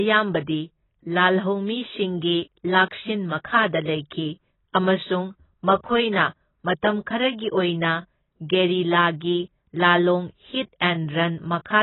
ꯑꯌꯥꯝꯕꯗꯤ ꯂꯥꯜꯍꯧꯃꯤꯁꯤꯡꯒꯤ ꯂꯥꯛꯁꯤꯟ ꯃꯈꯥꯗ ꯂꯩꯈꯤ, ꯑꯃꯁꯨꯡ ꯃꯈꯣꯏꯅ ꯃꯇꯝ ꯈꯔꯒꯤ ꯑꯣꯏꯅ ꯒꯦꯔꯤꯂꯥꯒꯤ ꯂꯥꯜꯂꯣꯡ ꯍꯤꯠ ꯑꯦꯟꯗ ꯔꯟ ꯃꯈꯥ